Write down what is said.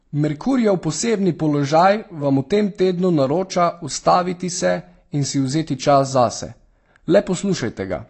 Merkurjev posebni položaj vam v tem tednu naroča ustaviti se in si vzeti čas zase, le poslušajte ga.